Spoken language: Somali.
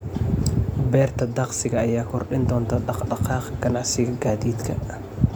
Beerta tagsiga ayaa kordhin doonta dhaqdhaqaaqa ganacsiga gaadiidka.